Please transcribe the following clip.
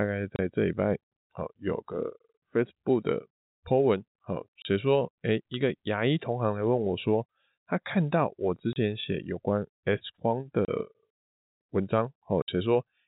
概在这礼拜好有个 Facebook 的。po 文好，写说诶，一个牙医同行来问我说，他看到我之前写有关 X 光的文章，好写说